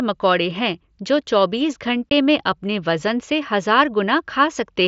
मकोड़े हैं जो चौबीस घंटे में अपने वजन से हज़ार गुना खा सकते